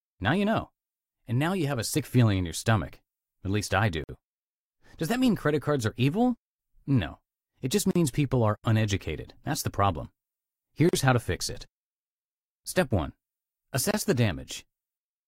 Now you know. And now you have a sick feeling in your stomach. At least I do. Does that mean credit cards are evil? No. It just means people are uneducated. That's the problem. Here's how to fix it. Step 1 Assess the damage.